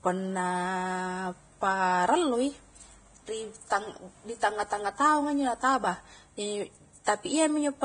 punna parallo i ri di tanga-tanga tahunga njo nataba, iya tapi iyami injo